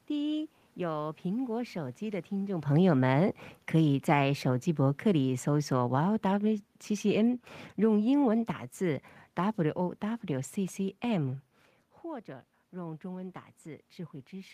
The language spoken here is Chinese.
第一，有苹果手机的听众朋友们，可以在手机博客里搜索 w w 七 c n，用英文打字 w o w c c m，或者用中文打字“智慧之